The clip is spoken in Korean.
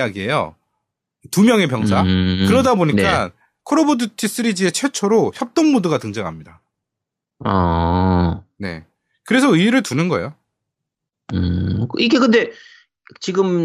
이야기예요. 두 명의 병사. 음. 음, 음. 그러다 보니까 네. 콜 오브 듀티 시리즈의 최초로 협동 모드가 등장합니다. 어. 네. 그래서 의의를 두는 거예요. 음. 그 이게 근데 지금